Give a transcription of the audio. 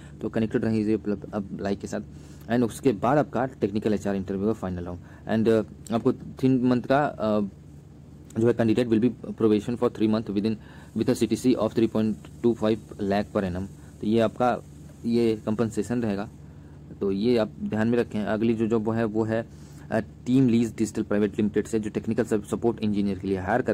तो कनेक्टेड रहें अब लाइक के साथ एंड उसके बाद आपका टेक्निकल एच इंटरव्यू का फाइनल हो एंड आपको थ्री मंथ का uh, जो है candidate will be probation for three month with in with a C T C of three point two five lakh पर एनम तो ये आपका ये कंपनसेशन रहेगा तो ये आप ध्यान में रखें अगली जो जॉब है वो है TeamLease digital private limited से जो टेक्निकल सपोर्ट इंजीनियर के लिए हायर कर